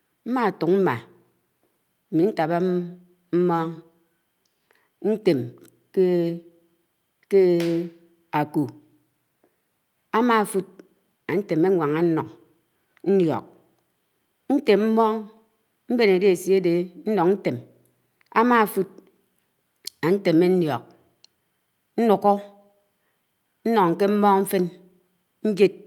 mma tuk mma ámi ntáhá mmon ntém ké áko, ám̱áfúd ateme nwáhá nloṉ ndíok. ṉte̱m mm̱om m̱bén álesi áde nlo̱n ṉtem. Ámáfúd ateḿe nlíok, nlúko nlo̱n ke mm̱on nf̱en njed